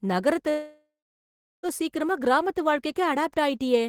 நகரத்துல சீக்கிரமா கிராமத்து வாழ்க்கைக்கு அடாப்ட் ஆயிட்டியே